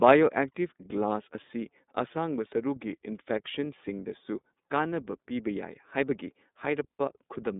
bioactive glass ꯑꯁꯤ ꯑꯁꯥꯡꯕ ꯁꯔꯨꯒꯤ ꯏꯟꯐꯦꯛꯁꯟꯁꯤꯡꯗꯁꯨ ꯀꯥꯟꯅꯕ ꯄꯤꯕ ꯌꯥꯏ ꯍꯥꯏꯕꯒꯤ ꯍꯥꯏꯔꯞꯄ ꯈꯨꯗꯝ